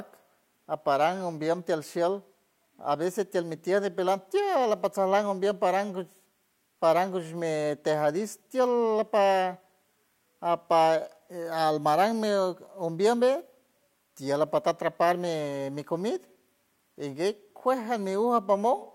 aparam ombiem tiel shiel a veces tiel mi tiet ñipelan tiel apatsalan ombiem paran paran gush mi tejadis tiel apa- apa almaran mi ombiem be tiel apatatrapar mi- mi comid ijguey kuej jan mi uj apamon